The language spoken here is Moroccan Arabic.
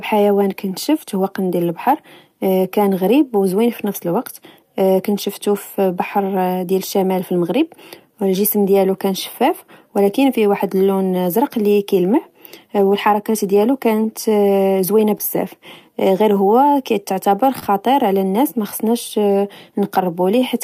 حيوان كنت شفت هو قنديل البحر، كان غريب وزوين في نفس الوقت، كنت شفتو في بحر ديال الشمال في المغرب،. الجسم ديالو كان شفاف ولك فيه واد اللون زرق لي كلمع، والحركات ديالو كانت زوينة بزاف، غير هو كتعتابر خطير على الناس، مخسناش نقربو ليه حيت